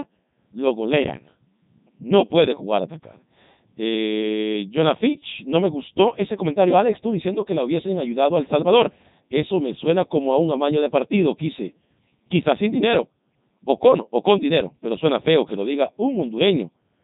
lo golean. No puede jugar a atacar. Eh, Jonah Fitch, no me gustó ese comentario, Alex, tú diciendo que la hubiesen ayudado al Salvador. Eso me suena como a un amaño de partido, quise. Quizás sin dinero, o con, o con dinero, pero suena feo que lo diga un hondureño